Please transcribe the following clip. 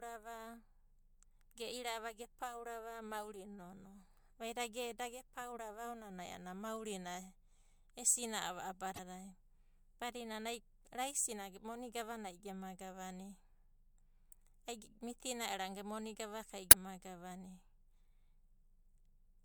va, ge'ira'ava ge paurava maurina nonoa, vaida da gepaurava aonanai a'ana maurina e sina'ava abadadai badinana ai raisi na moni gavanai gema gavana, ai mitina ero a'ana moni gavaka gema gavania.